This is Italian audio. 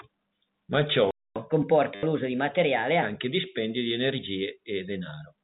Ma ciò comporta l'uso di materiale e anche dispendio di energie e denaro.